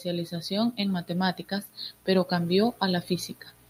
especialización en matemáticas, pero cambió a la física.